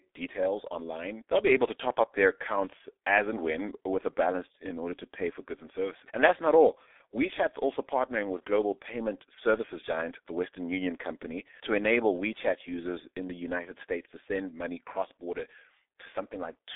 details online, they'll be able to top up their accounts as and when with a balance in order to pay for goods and services. And that's not all. WeChat's also partnering with global payment services giant, the Western Union Company, to enable WeChat users in the United States to send money cross border to something like